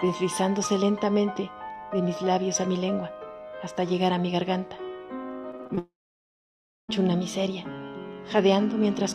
deslizándose lentamente de mis labios a mi lengua hasta llegar a mi garganta. hecho una miseria, jadeando mientras